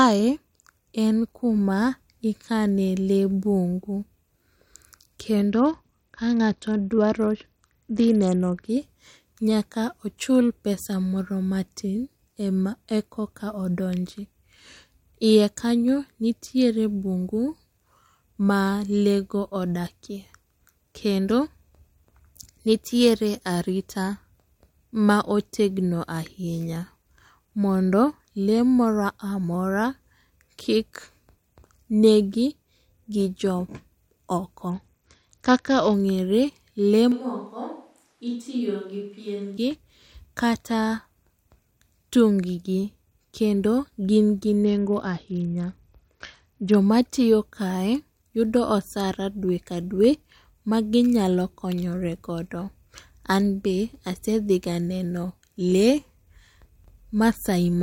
Kae en kuma ikane lee bungu, kendo ka ngato dwaro dhi neno gi nyaka uchul pesa moro ma tin e koka u odonji .Iye nitiere bungu ma lee go odake kendo nitiere arita ma otegno ainya mondo lee moro amora kik negi gi jo moko. Kaka ongere lee moko itiyo gi pien gi kata tung gi kendo gin gi nengo ainya. Jok ma tiyo kae yudo osara dwe ka dwe ma gi nyalo konyore go. An be asedhiga neno lee massai